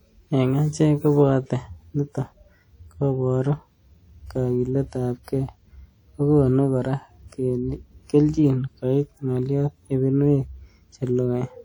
Eng achek kobate nitok koboru kakilet ab gei ,kokonu kora keljin koit nga'lyot ibinwek cheloen.